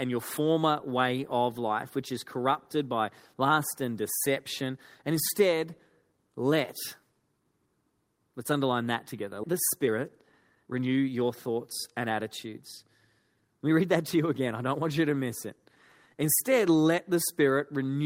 and your former way of life, which is corrupted by lust and deception, and instead let. Let's underline that together. the Spirit renew your thoughts and attitudes. Let me read that to you again. I don't want you to miss it. Instead, let the Spirit renew